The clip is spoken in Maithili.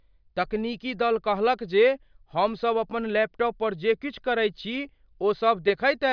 तकनीकी दल कहलक जे हमसभ अपन लैपटॉप पर जे किछु करैत छी ओसभ देखैत